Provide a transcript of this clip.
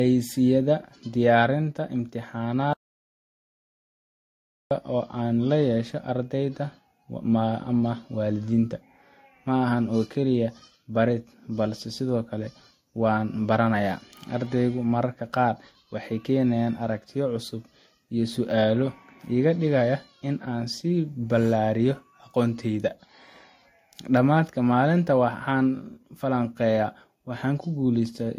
laylisyada, diyaarinta imtixaannada, aan la yeesho ardayda ama waalidiinta. Ma aha oo kaliya barid, balse sidoo kale waan baranayaa; ardaydu mararka qaar waxay keenaan aragtiyo cusub iyo su’aalo iga dhigaya in aan sii ballaariyo aqoontayda. Dhammaadka maalinta, waxaan falanqeeyaa waxa guulaystay